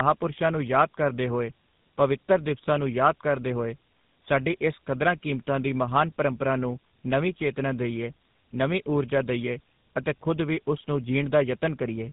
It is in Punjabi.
ਮਹਾਪੁਰਸ਼ਾਂ ਨੂੰ ਯਾਦ ਕਰਦੇ ਹੋਏ, ਪਵਿੱਤਰ ਦਿਵਸਾਂ ਨੂੰ ਯਾਦ ਕਰਦੇ ਹੋਏ, ਸਾਡੀ ਇਸ ਕਦਰਾਂ ਕੀਮਤਾਂ ਦੀ ਮਹਾਨ ਪ੍ਰੰਪਰਾ ਨੂੰ ਨਵੀਂ ਚੇਤਨਾ ਦਈਏ, ਨਵੀਂ ਊਰਜਾ ਦਈਏ ਅਤੇ ਖੁਦ ਵੀ ਉਸ ਨੂੰ ਜੀਣ ਦਾ ਯਤਨ ਕਰੀਏ।